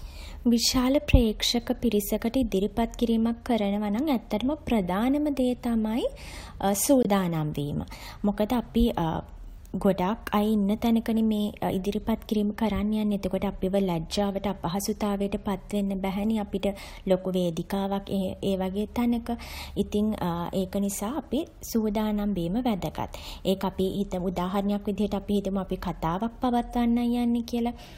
විශාල ප්‍රේක්ෂක පිරිසකට ඉදිරිපත් කිරීමක් කරනවා නම් ඇත්තටම ප්‍රධානම දේ තමයි සූදානම් වීම. මොකද අපි ගොඩාක් අය ඉන්න තැනකනේ මේ ඉදිරිපත් කිරීම කරන්න යන්නේ. එතකොට අපිට ලැජ්ජාවට අපහසුතාවයට පත් වෙන්න බැහැනේ අපිට ලොකු වේදිකාවක් ඒ වගේ තැනක ඉතින් ඒක නිසා අපි සූදානම් වීම වැදගත්. ඒක අපි උදාහරණයක් විදියට හිතමු අපි කතාවක් පවත්වන්නයි යන්නේ කියලා.